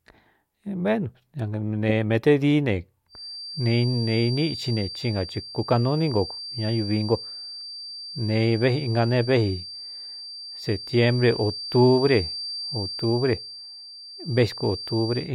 Véꞌnu ne mete dií ne ne ne iníxín ne cí nga ci kukaꞌan nuu iní nkoña ñuvi ngo nevéꞌi inga ne véi setiembre ōtubré ōtubre veꞌiku otubré